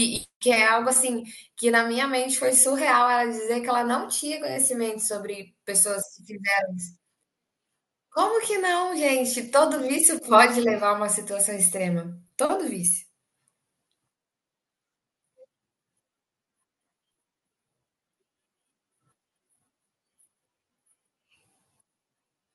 Que, que é algo assim, que na minha mente foi surreal ela dizer que ela não tinha conhecimento sobre pessoas que Como que não, gente? Todo vício pode levar a uma situação extrema. Todo vício.